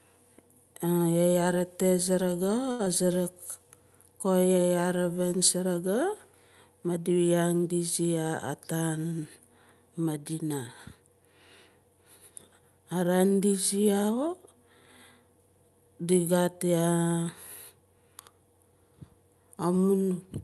yaya rete savaga ka suruk ko yaya ravin saraga madi wiang izi ataan madina. Araan di izi yah xo di gat yah amun